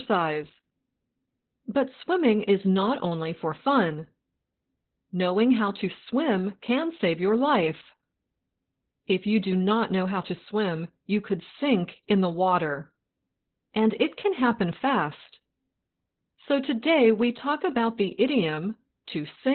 exercise. But swimming is not only for fun. Knowing how to swim can save your life. If you do not know how to swim, you could sink in the water. And it can happen fast. So today we talk about the idiom to sink